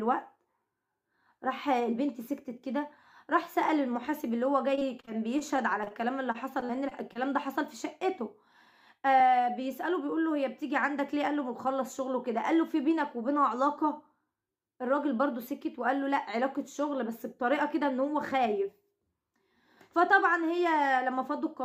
دلوقتي راح البنت سكتت كده راح سأل المحاسب اللي هو جاي كان بيشهد على الكلام اللي حصل لأن الكلام ده حصل في شقته آه بيسأله بيقول له هي بتيجي عندك ليه قال له بنخلص شغله كده قال له في بينك وبينها علاقة الراجل برضو سكت وقال له لا علاقة شغل بس بطريقة كده ان هو خايف فطبعا هي لما فضوا